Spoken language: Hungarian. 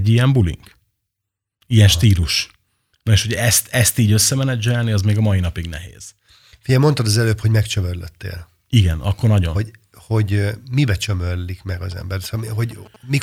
ilyen bulink Ilyen Aha. stílus. Na és hogy ezt, ezt így összemenedzselni, az még a mai napig nehéz. Figyelj, mondtad az előbb, hogy megcsömörlöttél. Igen, akkor nagyon. Hogy, hogy mibe csömörlik meg az ember? Szóval, hogy mikor